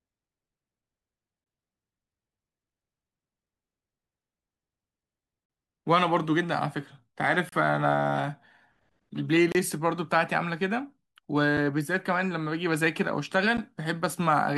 وانا برضو جدا على فكره انت عارف انا البلاي ليست برضو بتاعتي عامله كده وبالذات كمان لما باجي بذاكر او اشتغل بحب اسمع